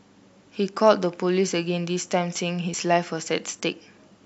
he called the police again this time saying his life was at stake